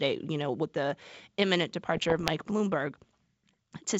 You know, with the imminent departure of Mike Bloomberg to